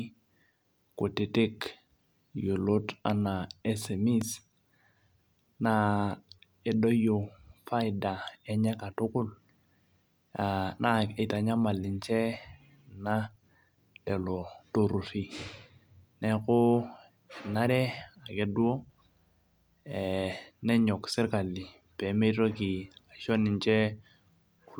kutitik yiolot ana na edoyio faida enye katukul na kitanyamal ninche kuna neaku enare ake duo nenyok serkali pemitoki aisho ninche